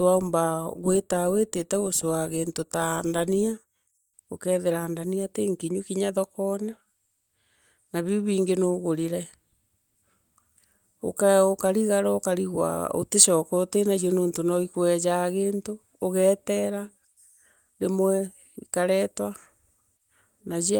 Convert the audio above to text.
womba gwita wiitite guchoa kiritu ta ndania, ukeethira ndanio tiinkinyu kinya thokone, na biu bingi nuugurire. Ukarigara ukarigwa utichoka utina uo naitu noo ukwaejaa gintu, ugeetera, rimwe ikaretwa, na